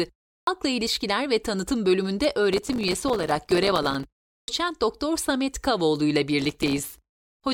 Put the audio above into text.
Halkla İlişkiler ve Tanıtım bölümünde öğretim üyesi olarak görev alan Doçent Doktor Samet Kavoğlu ile birlikteyiz.